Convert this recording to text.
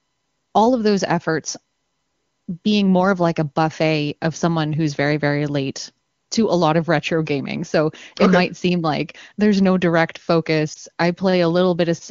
all of those efforts being more of like a buffet of someone who's very, very late to a lot of retro gaming. So it okay. might seem like there's no direct focus. I play a little bit of